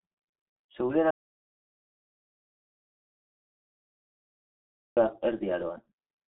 Zeudenak inkisizioak Erdi Aroan.